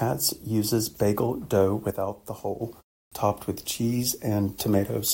Katz uses bagel dough without the hole, topped with cheese and tomato